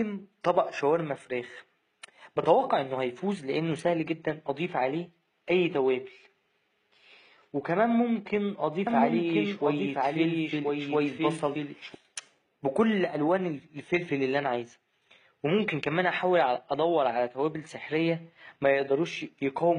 طبق شاورما فراخ بتوقع أنه هيفوز لأن سهل جدا أضيف عليه أي توابل وكمان ممكن أضيف عليه شوية فلفل شوية بصل بكل ألوان الفلفل اللي أنا عايزها وممكن كمان أحاول أدور على توابل سحرية ميقدروش يقاوموا